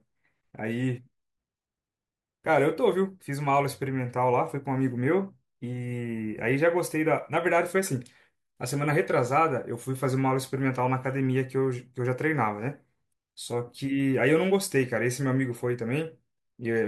Aí, cara, eu tô, viu? Fiz uma aula experimental lá, fui com um amigo meu. E aí já gostei da. Na verdade, foi assim. A semana retrasada, eu fui fazer uma aula experimental na academia que eu, que eu já treinava, né? Só que aí eu não gostei, cara. Esse meu amigo foi também. E eu eu